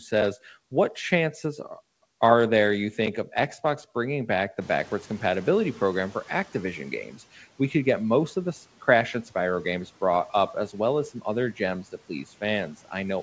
says, What chances are are there, you think, of Xbox bringing back the backwards compatibility program for Activision games? We could get most of the Crash and Spyro games brought up, as well as some other gems to please fans. I know